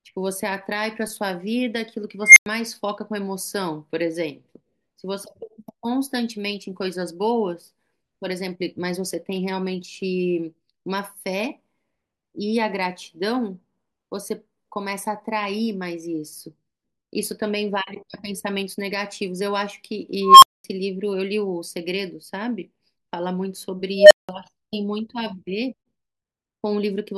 Tipo, você atrai para sua vida aquilo que mais foca com emoção, por exemplo. Se você pensa constantemente em coisas boas, por exemplo, mas você tem realmente uma fé e a gratidão, você começa a atrair mais isso. Isso também vale para pensamentos negativos. Eu acho que e esse livro, eu li O Segredo, sabe? Fala muito sobre Eu acho que tem muito a ver com o livro que